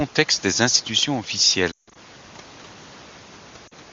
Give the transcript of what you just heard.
contexte des institutions officielles.